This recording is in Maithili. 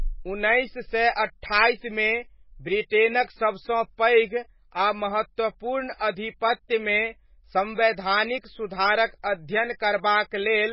उन्नैस सय अट्ठाइसमे ब्रिटेनक सबसँ पैघ आ महत्वपूर्ण अधिपत्यमे सम्वैधानिक सुधारक अध्ययन करबाक लेल